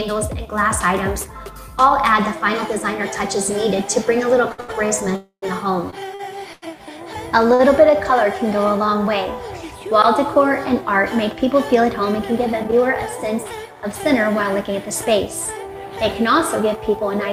candles, and glass items, all add the final designer touches needed to bring a little charisma in the home. A little bit of color can go a long way. Wall decor and art make people feel at home and can give the viewer a sense of center while looking at the space. They can also give people an